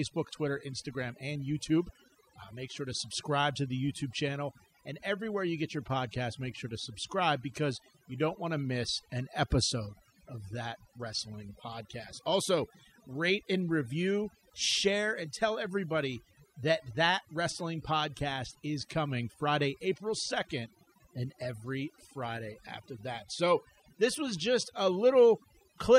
Facebook, Twitter, Instagram, and YouTube. Uh, make sure to subscribe to the YouTube channel. And everywhere you get your podcast, make sure to subscribe because you don't want to miss an episode of that wrestling podcast. Also, rate and review, share, and tell everybody that that wrestling podcast is coming Friday, April 2nd, and every Friday after that. So, this was just a little clip